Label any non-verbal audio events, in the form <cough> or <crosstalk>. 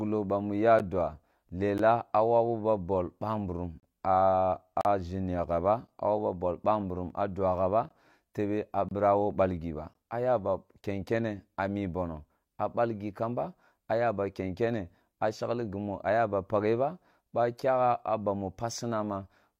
gullo bamu ya dua lela a wabu ab bwol bamburum <hesitation> ʒhere ghanab wabuba bwol bamburum a a fu mghaba tebe a birawo bal giba a yaba kenkene a mi bono a balgi kamba aya ba ken kene a shagli girma a yaba pakha ba ba kyagha a bamu pasunama